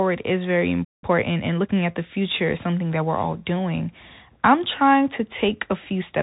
is very important and looking at the future is something that we're all doing, I'm trying to take a few steps